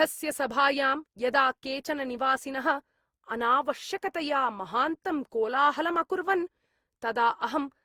सङ्घस्य सभायां यदा केचन निवासिनः अनावश्यकतया महान्तं कोलाहलं अकुर्वन् तदा अहं